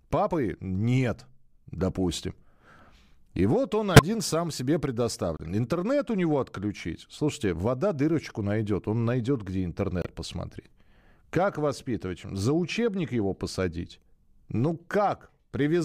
Папы нет, допустим. И вот он один сам себе предоставлен. Интернет у него отключить. Слушайте, вода дырочку найдет. Он найдет, где интернет посмотреть. Как воспитывать? За учебник его посадить? Ну как? Привязать,